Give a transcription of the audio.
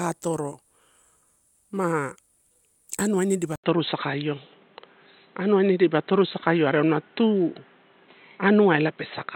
atoro ma anua ine dipa torusakaio, anua ine dipa torusakaio are anua tu anua la pe saka.